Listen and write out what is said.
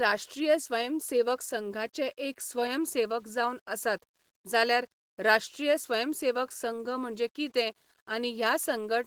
राष्ट्रीय स्वयं सेवक संघाचे एक स्वयम सेवक जावन आसात जाल्यार राष्ट्रीय स्वय सेवक संघ म्हणजें कितें आनी ह्या संघटनेंत